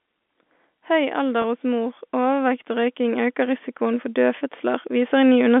Høy alder hos mor, overvekt og røyking øker risikoen for dødfødsler, viser en ny